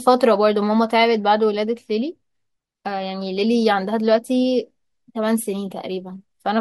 الفتره برضو ماما تعبت بعد ولاده ليلي آه يعني ليلي عندها دلوقتي 8 سنين تقريبا فانا